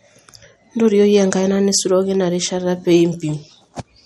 ntorrioi enkaina nisuroki ina rishata pee iimpim